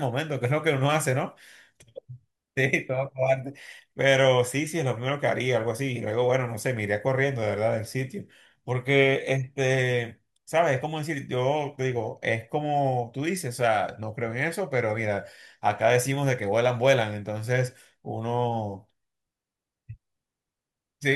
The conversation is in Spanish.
momento, que es lo que uno hace, ¿no? Sí, todo cobarde. Pero sí, sí, es lo primero que haría, algo así. Y luego, bueno, no sé, me iría corriendo, de verdad, del sitio. Porque, este, ¿sabes? Es como decir, yo te digo, es como tú dices, o sea, no creo en eso, pero mira, acá decimos de que vuelan, vuelan. Entonces, uno, sí,